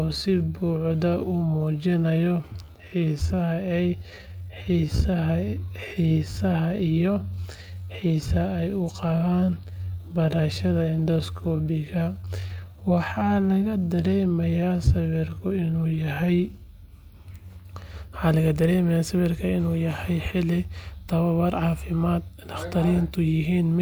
si buuxda u muujinaya xiisaha iyo xiisaha ay u qabaan barashada endoscopy-ga. Waxaa laga dareemayaa sawirka inuu yahay xilli tababar caafimaad, dhakhtarkuna yahay mid